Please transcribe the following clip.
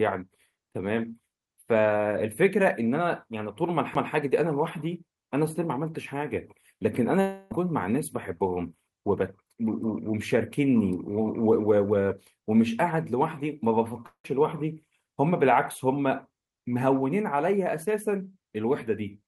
يعني تمام فالفكرة ان انا يعني طول ما الحاجة دي انا لوحدي انا اصلا ما عملتش حاجة لكن انا اكون مع ناس بحبهم وبت... و- و- ومشاركيني و... و... و... و... ومش قاعد لوحدي ما بفكرش لوحدي هم بالعكس هم مهونين عليا اساسا الوحدة دي